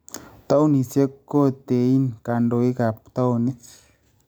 Towunisiek ko teyin kandoikab tawuniit